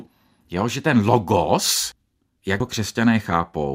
Jo, že ten logos, jak křesťané chápou,